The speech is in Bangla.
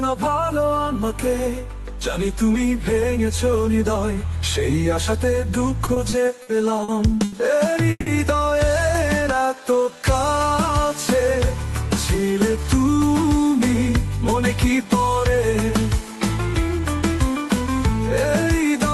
না ভালো আমাকে জানি তুমি ভেঙেছ হৃদয় সেই আশাতে দুঃখ যে পেলাম হৃদয়ের এত কাছে ছিলে তুমি মনে কি পরে